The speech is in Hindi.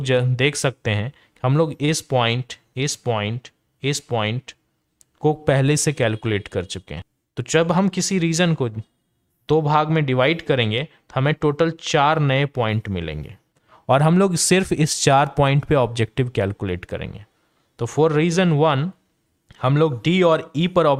देख सकते हैं हम लोग इस पॉइंट इस पॉइंट इस पॉइंट को पहले से कैलकुलेट कर चुके हैं तो जब हम किसी रीजन को दो भाग में डिवाइड करेंगे तो हमें टोटल चार नए पॉइंट मिलेंगे और हम लोग सिर्फ इस चार पॉइंट पे ऑब्जेक्टिव कैलकुलेट करेंगे तो फॉर रीजन वन हम लोग डी और ई e पर